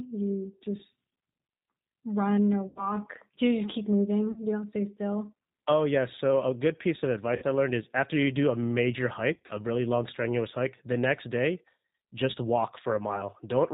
You just run or walk. You just keep moving. You don't stay still. Oh yes. So a good piece of advice I learned is after you do a major hike, a really long strenuous hike, the next day, just walk for a mile. Don't